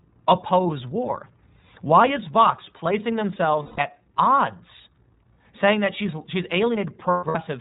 oppose war. Why is Vox placing themselves at odds, saying that she's, she's alienated progressive